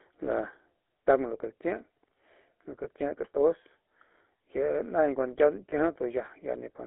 tataung lo ke laki lo ke laki katus y ya naañ cuando kiau nakijit ya nip